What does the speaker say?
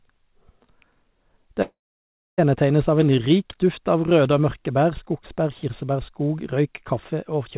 kjennetegnes av en rik duft av røde og mørke bær, skogsbær, kirsebær, skog, røyk, kaffe og